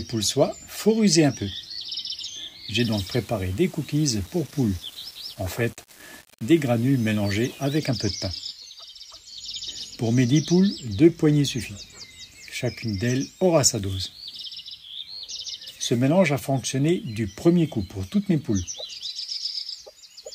poules soies, faut ruser un peu. J'ai donc préparé des cookies pour poules. En fait, des granules mélangés avec un peu de pain. Pour mes 10 poules, deux poignées suffit. Chacune d'elles aura sa dose. Ce mélange a fonctionné du premier coup pour toutes mes poules.